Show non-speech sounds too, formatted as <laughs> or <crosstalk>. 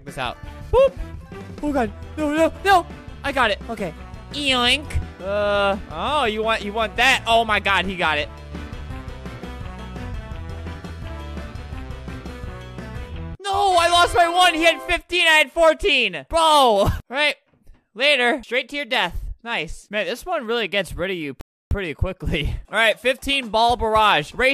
this out. Boop. Oh god. No, no, no. I got it. Okay. Yoink. Uh. Oh, you want you want that? Oh my god, he got it. No, I lost my one. He had 15. I had 14. Bro. All right. Later. Straight to your death. Nice. Man, this one really gets rid of you pretty quickly. <laughs> All right, 15 ball barrage. Race